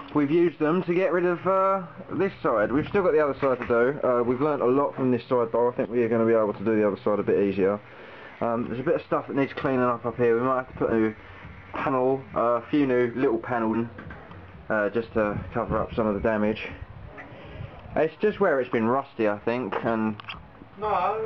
we've used them to get rid of uh, this side. We've still got the other side to do. Uh, we've learnt a lot from this side though. I think we're going to be able to do the other side a bit easier. Um, there's a bit of stuff that needs cleaning up up here. We might have to put new panel, uh, a few new little panels in uh, just to cover up some of the damage. It's just where it's been rusty I think and no,